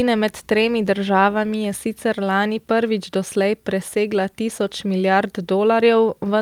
med tremi državami je sicer lani prvič doslej presegla tisoč milijard dolarjev,